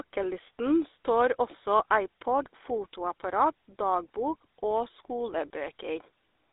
pakkelisten står også iPod, fotoapparat, dagbok - og skolebøker.